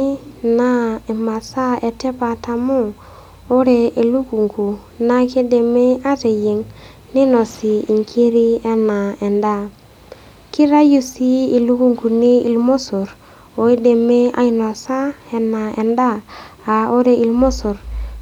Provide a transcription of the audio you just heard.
naa imasaa e tipat amu ore elukungu naa keidimi ateyieng' neinosi inkiri anaa endaa. Keitayu sii ilukunguni ilmosor oidimi ainosa anaa endaa, aa ore ilmosor